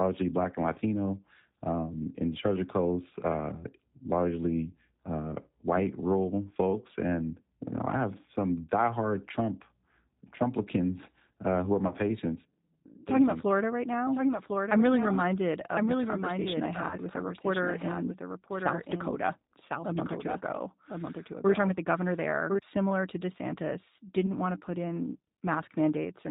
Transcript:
largely Black and Latino. Um, in the Treasure Coast, uh, largely uh, white rural folks, and you know, I have some diehard Trump Trumplicans uh, who are my patients. Talking about Florida right now, I'm really reminded of this conversation I had with a reporter in South Dakota a month or two ago. We were talking with the governor there, similar to DeSantis, didn't want to put in mask mandates